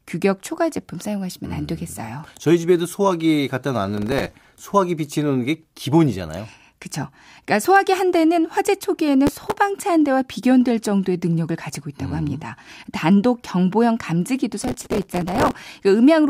규격 초과 제품 사용하시면 안 음. 되겠어요. 음. 저희 집에도 소화기 갖다 놔 놨는데 수화기 비치는 게 기본이잖아요. 그쵸. 그러니까 소화기 한 대는 화재 초기에는 소방차 한 대와 비견될 정도의 능력을 가지고 있다고 음. 합니다. 단독 경보형 감지기도 설치되어 있잖아요. 그러니까 음향으로